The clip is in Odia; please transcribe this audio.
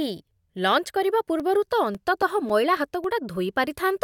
ଲଞ୍ଚ୍ କରିବା ପୂର୍ବରୁ ତ ଅନ୍ତତଃ ମଇଳା ହାତଗୁଡ଼ା ଧୋଇ ପାରିଥାନ୍ତ